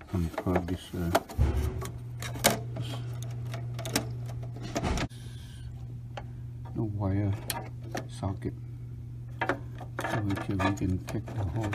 unplug this uh, the wire socket so we can take the whole